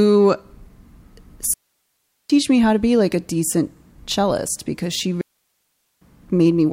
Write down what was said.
who still teach me how to be like a decent cellist because she made me